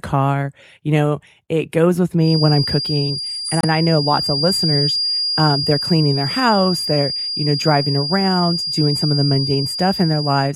car, you know, it goes with me when I'm cooking. And and I know lots of listeners um, they're cleaning their house, they're, you know, driving around, doing some of the mundane stuff in their lives,